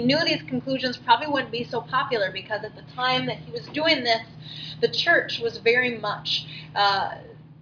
knew these conclusions probably wouldn't be so popular because at the time that he was doing this, the church was very much uh,